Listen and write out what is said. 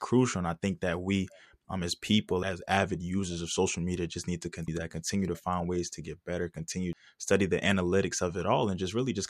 crucial. And I think that we, um, as people, as avid users of social media, just need to continue that, continue to find ways to get better, continue study the analytics of it all, and just really just